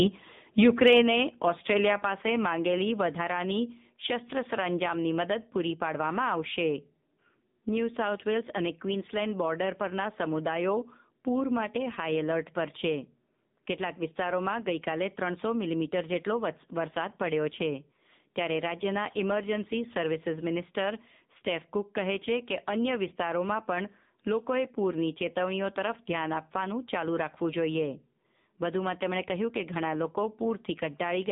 યુક્રેને Australia પાસે માંગેલી વધારાની શસ્ત્ર સરંજામની મદદ પૂરી પાડવામાં આવશે ન્યૂ સાઉથ વેલ્સ અને ક્વીન્સલેન્ડ બોર્ડર પરના સમુદાયો પૂર માટે હાઈ એલર્ટ પર છે કેટલાક વિસ્તારોમાં ગઈકાલે ત્રણસો મિલીમીટર જેટલો વરસાદ પડ્યો છે ત્યારે રાજ્યના emergency services minister Steph Cook કહે છે કે અન્ય વિસ્તારોમાં પણ લોકોએ પૂરની ચેતવણીઓ તરફ ધ્યાન આપવાનું ચાલુ રાખવું જોઈએ વધુમાં તેમણે કહ્યું કે ઘણા લોકો પૂરથી કંટાળી